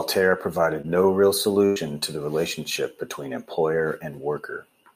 Saltaire provided no real solution to the relationship between employer and worker.